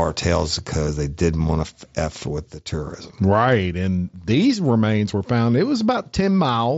cartels because they didn't want to f with the tourism. Right, and these remains were found. It was about ten miles